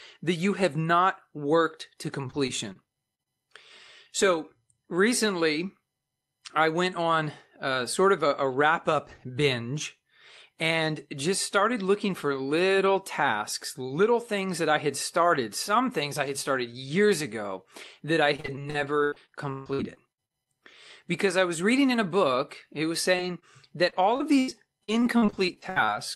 that you have not worked to completion. So recently, I went on uh, sort of a, a wrap up binge and just started looking for little tasks, little things that I had started, some things I had started years ago that I had never completed because I was reading in a book, it was saying that all of these incomplete tasks,